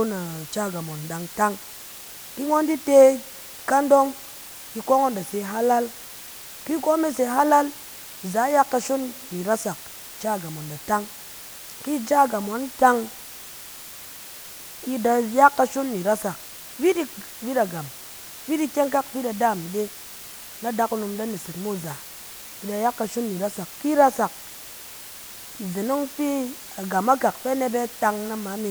na ica gam ɔng da tang. Ki ngɔn di te ikan dɔng, ikɔ ngɔn da se hala. Ki ikɔ me se hala, iza ya ni kashon irasak, ica gam ngɔn da tang. Ki ica gam ngɔn tang, i da- ya kashon ni rasak, vit-agam, vit ikyɛng kak fi i da daam ide, na adakunom da nesek mo iza, i da ya kashon irasak. Ki i rasak, izen ɔng fi agam akak fɛ bɛ tang nama me.